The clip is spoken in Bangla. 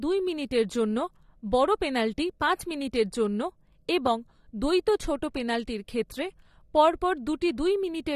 দুই মিনিটের জন্য, বড় পেনাল্টি পাঁচ মিনিটের জন্য এবং দ্বৈত ছোট পেনাল্টির ক্ষেত্রে পরপর দুটি দুই মিনিটের